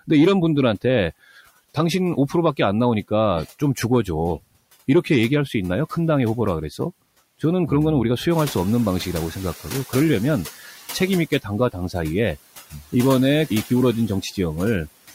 근데 이런 분들한테 당신 5%밖에 안 나오니까 좀 죽어줘. 이렇게 얘기할 수 있나요? 큰 당의 후보라 그래서 저는 그런 거는 음. 우리가 수용할 수 없는 방식이라고 생각하고 그러려면 책임 있게 당과 당 사이에 음. 이번에 이 기울어진 정치 지형을